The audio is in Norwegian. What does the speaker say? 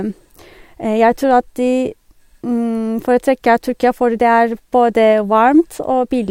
Jeg tror at de foretrekker Tyrkia for det er både varmt og billig.